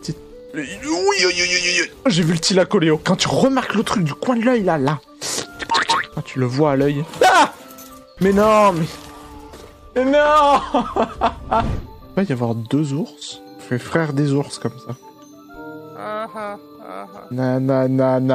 petite. J'ai vu le tilacoléo. Quand tu remarques le truc du coin de l'œil là, là. Ah, tu le vois à l'œil. Ah Mais non mais... non Il va y avoir deux ours. On fait frère des ours comme ça. Na na na na na